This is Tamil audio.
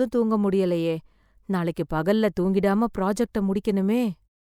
தூங்க முடியலயே... நாளைக்கு பகல்ல தூங்கிடாம ஃப்ராஜெக்ட முடிக்கணுமே....